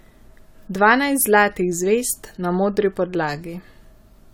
Dvanajst zlatih zvezd na modri podlagi.